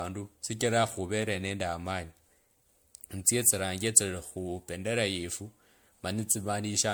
vandu shichila khuvele nende amani nitsyo tsiranji tsili khupendera yefu mani tsimaanisha